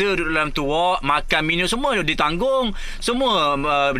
duduk dalam tu wak. Makan, minum semua ditanggung. Semua uh,